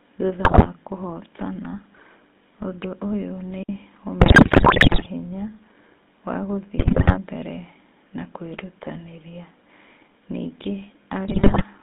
thutha wa kũhotana, ũndũ ũyũ nĩ ũmekagĩra hinya wa gũthiĩ nambere na kũĩrutanĩria, ningĩ, arĩa